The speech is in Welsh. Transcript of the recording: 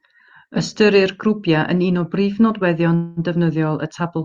Ystyrir grwpiau yn un o brif nodweddion defnyddiol y tabl